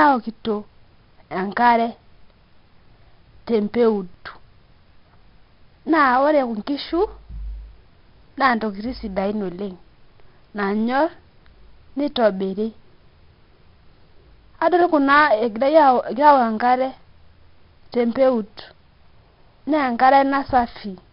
kunabnaokito enkare tebmpeut na ore nkishu na ntokitin sidain oleng nanyor nitobiri adol kuja egira aaok enkare tempeut na enkare shida na safi